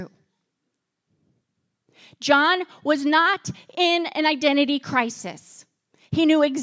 John was not in an identity crisis. He knew